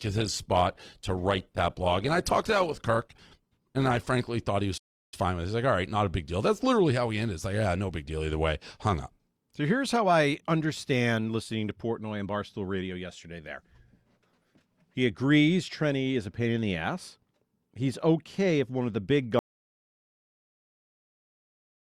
it's his spot to write that blog. And I talked it out with Kirk, and I frankly thought he was fine with it. He's like, all right, not a big deal. That's literally how he ended. It's like, yeah, no big deal either way. Hung up. So here's how I understand listening to Portnoy and Barstool Radio yesterday there. He agrees Trenni is a pain in the ass. He's okay if one of the big